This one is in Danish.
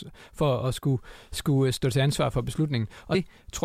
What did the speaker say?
for at skulle, skulle øh, stå til ansvar for beslutningen? Og det, tror